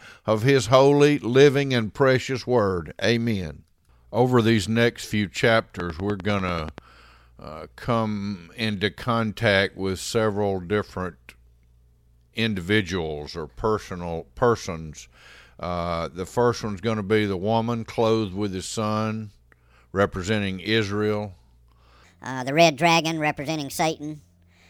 of His holy, living, and precious Word. Amen. Over these next few chapters, we're going to uh, come into contact with several different individuals or personal persons. Uh, the first one's going to be the woman clothed with the sun, representing Israel. Uh, the red dragon representing Satan.